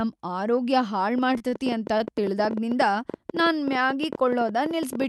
ನಮ್‌ ಆರೋಗ್ಯ ಹಾಳ್‌ ಮಾಡ್ತತಿ ಅಂತ ತಿಳ್ದಾಗ್ನಿಂದ ನಾನ್‌ ಮ್ಯಾಗಿ ಕೊಳ್ಳೋದ ನಿಲ್ಸಬಿಟ್ನಪ್ಪ.